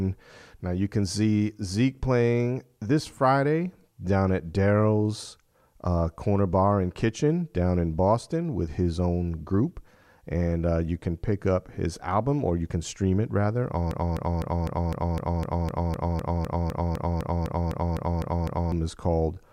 Now, you can see Zeke playing this Friday down at Darryl's uh, Corner Bar and Kitchen down in Boston with his own group. And uh, you can pick up his album, or you can stream it rather, on album is called